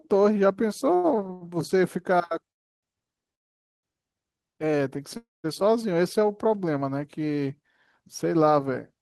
torre. Já pensou você ficar. É, tem que ser sozinho. Esse é o problema, né? Que, sei lá, velho.